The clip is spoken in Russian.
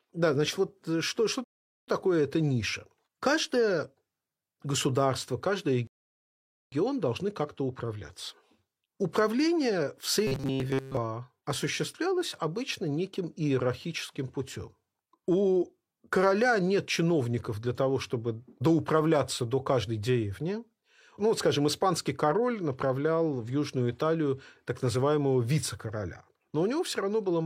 Да, значит, вот э, что, что такое эта ниша? Каждое государство, каждый регион должны как-то управляться. Управление в средние века осуществлялось обычно неким иерархическим путем. У короля нет чиновников для того, чтобы доуправляться до каждой деревни. Ну, вот, скажем, испанский король направлял в Южную Италию так называемого вице-короля. Но у него все равно было